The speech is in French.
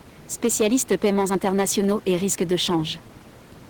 spécialiste paiements internationaux et risques de change.